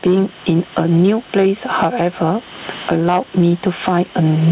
being in A new place however allowed me to find A new